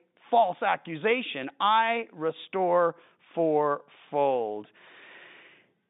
false accusation, I restore fourfold.